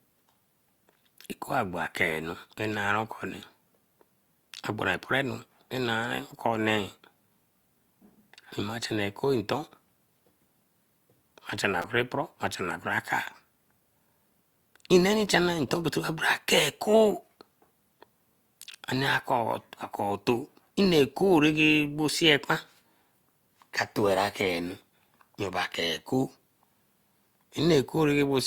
ekeh agbo akenu bey naru okone obora operanu naru okonee. Imagine ekohh nton wa channa kere poro, wa channa kere akai. Nneni channa bora akea ke ekoh ane akefo. Nne koh reke bo seye ekpan ka tora akenu, noo bae ke ekoh, nne ekoh ra